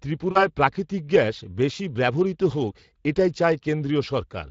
ত্রিপুরায় প্রাকৃতিক গ্যাস, বেশি ব্যবহৃত হোক, এটাই চায় কেন্দ্রীয় সরকার